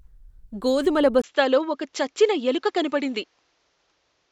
గోధుమల బస్తాలో ఒక చచ్చిన ఎలుక కనపడింది.